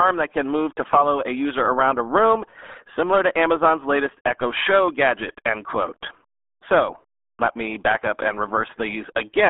arm that can move to follow a user around a room, similar to Amazon's latest Echo Show gadget, end quote. So, let me back up and reverse these again.